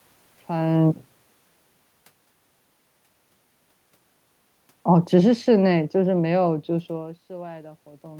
穿，哦，只是室内，就是没有就说室外的活动